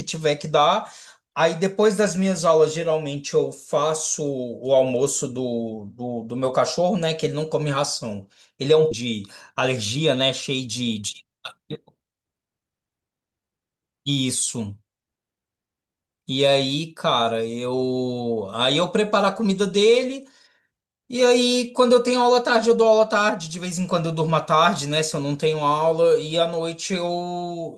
tiver que dar. Aí, depois das minhas aulas, geralmente eu faço o almoço do, do, do meu cachorro, né? Que ele não come ração. Ele é um de alergia, né? Cheio de, de- Isso. E aí, cara, eu. Aí eu preparo a comida dele. E aí, quando eu tenho aula à tarde, eu dou aula à tarde. De vez em quando eu durmo à tarde, né? Se eu não tenho aula. E à noite eu,